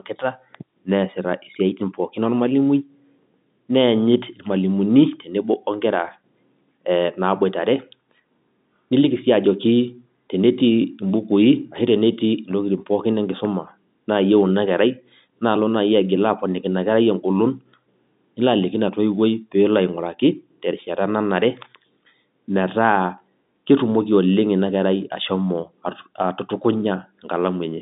kenyokita, neesita isiaitin pookin ormalimui, neenyit irmalimuni tenebo onkera naboitare, niliki si ajoki tenetii ibukui, ashu tenetii intokiting pookin enkisuma naayieu inakerai, naalo nai aigil aponiki inakerai egolon, nilo aliki ina toiwuoi peelo aing'uraki, terishata nanare, metaa ketumoki oleng inakerai ashomo atutukunya enkalamu enye.